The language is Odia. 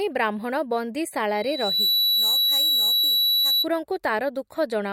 ବ୍ରାହ୍ମଣ ବନ୍ଦୀଶାଳାରେ ରହି, ନଖାଇ ନପିଇ, ଠାକୁରଙ୍କୁ ତା’ର ଦୁଃଖ